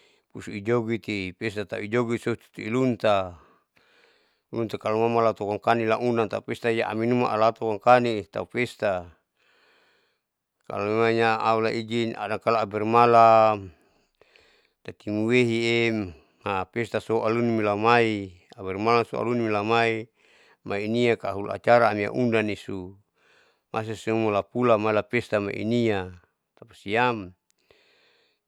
husu ijogeti, husuesa tahu ijogethi ilunta ilunta kalomau mala pani laundan lau pesta aminuma alauo mangkali, laupesta kalomemangnya allah ijin adakala aubermalam teti nuehiem pestaso alunin amai aubermalam so auluninla amai maihinianla kaluuacara amia undan nisu, masa soinuma lapula mala peta tauma inian tapasiam,